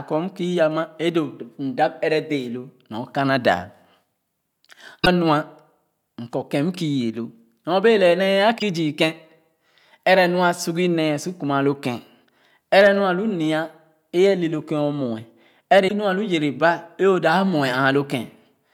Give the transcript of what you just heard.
kɔ m kii ama e doo m dap ɛrɛ dee lo nu. Canada a nua m kɔ kèn m kii-ye lo nyorbee lee nee ɛ zii kèn ɛrɛ nu a sua-gi nee su kuma lo kèn ɛrɛ nu a lo nya e ale lo kèn o mue ɛrɛ inu a lu yereba e o dap mue āā lo kèn